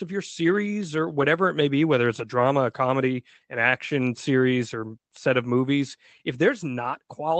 of your series or whatever it may be, whether it's a drama, a comedy, an action series, or set of movies, if there's not quality